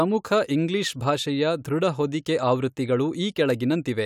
ಪ್ರಮುಖ ಇಂಗ್ಲೀಷ್ ಭಾಷೆಯ ದೃಢಹೊದಿಕೆ ಆವೃತ್ತಿಗಳು ಈ ಕೆಳಗಿನಂತಿವೆ